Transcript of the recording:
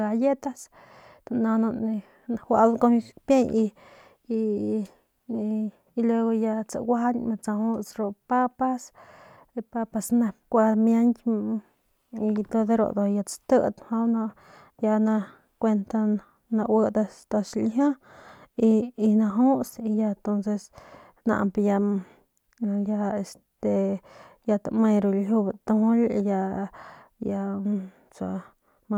galletas najuudan kun biu kapiey y y y luego ya tsaguajañ ya tsajuts ru papas papas nep kua miañk y tu de ru ndujuy ya tsatit ya ya kuent naui nda xiljia y najuts y nañp ya entoces tame ru ljiu batujuly ya ya ma